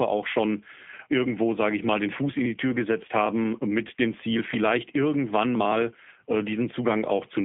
auch schon irgendwo, sage ich mal, den Fuß in die Tür gesetzt haben, mit dem Ziel, vielleicht irgendwann mal äh, diesen Zugang auch zu